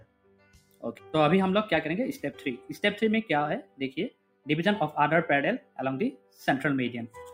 okay तो अभी हम लोग क्या करेंगे स्टेप थ्री स्टेप थ्री में क्या है देखिए division of order pedal along the central medium